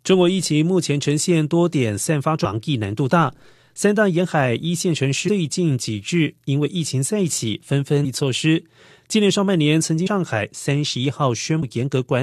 中国疫情目前呈现多点散发状防疫难度大。三大沿海一线城市最近几日因为疫情在一起，纷纷疫措施。今年上半年曾经上海，三十一号宣严格管